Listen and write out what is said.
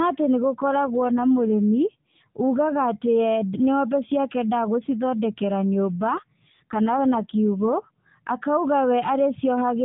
atĩ nĩgũkoragwo na mũrĩmi, ũgaga atĩ e ngombe ndagũcithondekera nyumba, kana ona kiũgũ, akauga we arĩciohagĩrĩra